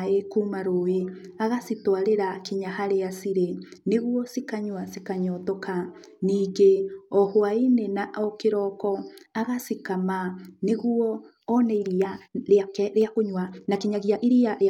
kuuma rũĩ, agacitwarĩra kinya harĩa cirĩ nĩgwo cikanyua cikanyotoka. Ningĩ o hwainĩ na o kĩroko agacikama nĩgwo one iria rĩake rĩa kũnyua na nginyagia iria rĩake rĩa